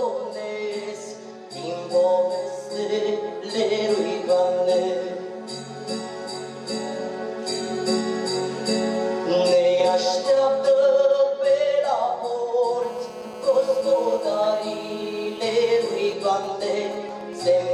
mâinile lui Doamne. Ne așteaptă pe la porți gospodarile lui Doamne, semnul